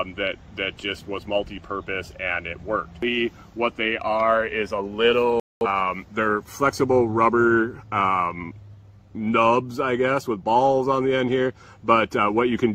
that that just was multi-purpose and it worked. The, what they are is a little um, they're flexible rubber um, nubs, I guess, with balls on the end here. But uh, what you can